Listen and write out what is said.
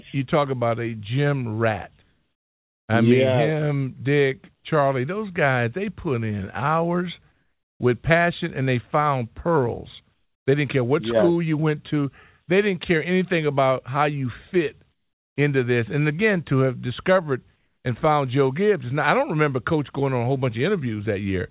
you talk about a gym rat. I mean, him, Dick, Charlie, those guys, they put in hours with passion and they found pearls. They didn't care what school you went to, they didn't care anything about how you fit into this. And again, to have discovered and found Joe Gibbs, now, I don't remember Coach going on a whole bunch of interviews that year.